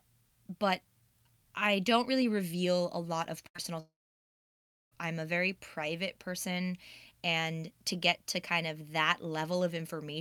but I don't really reveal a lot of personal I'm a very private person, and to get to kind of that level of